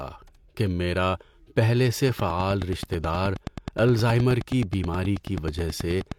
کہ میرا پہلے سے فعال رشتہ دار الزائمر کی بیماری کی وجہ سے